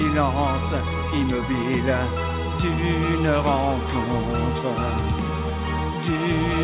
silence immobile d'une rencontre, d'une